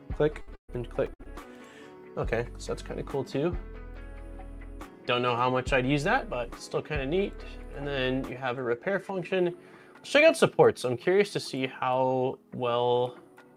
click and click. Okay, so that's kind of cool too. Don't know how much I'd use that, but still kind of neat. And then you have a repair function. Let's check out supports. I'm curious to see how well